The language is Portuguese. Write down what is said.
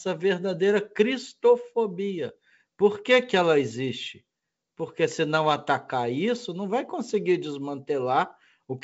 né, verdadeira cristofobia. Por que, que ela existe? Porque se não atacar isso, não vai conseguir desmantelar o